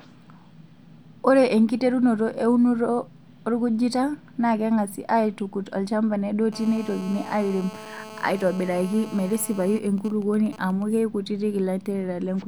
Ore enkiterunoto eunoto orkujita naa keng'asi aitukut olchampa nedoti neitokini airem aitobiraki metisipayu enkulupuoni amu keikutiti ilanterera